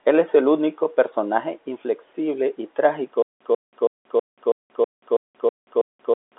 Él es el único personaje inflexible y trágico